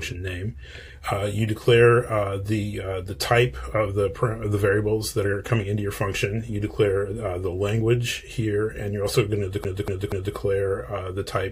function name uh, you declare uh, the uh, the type of the of the variables that are coming into your function. You declare uh, the language here, and you're also going to declare uh, the type